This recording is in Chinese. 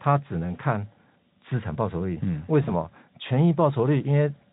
它只能看资产报酬率。嗯。为什么权益报酬率？因为